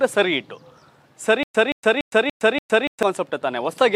ಅಂದರೆ ಸರಿ ಇಟ್ಟು ಸರಿ ಕಾನ್ಸೆಪ್ಟ್ ತಾನೆ ಹೊಸದಾಗಿ